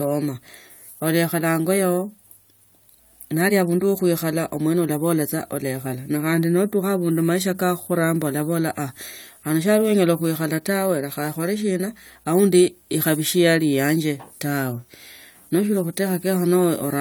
Ole khale ango ayo nerio abundu ba khuikhala neri abundu be khukhala omwene ola bola olekhala. Notukha abundu mmaisha kako bulano olabola sa khandi abwe sonyala. Khukhala ta lekha kholashina aundi ikhabi si yali yanje tawe. Noshili khutekha kenya khunanga